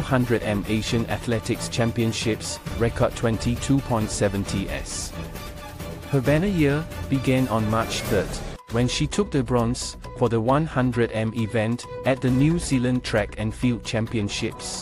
200m Asian Athletics Championships, record 22.70s. Her banner year began on March 3, when she took the bronze for the 100m event at the New Zealand Track and Field Championships.